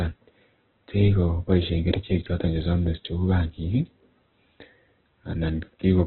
chegigoboisheen kerichek choton chesomis kouu pangiik iiih anan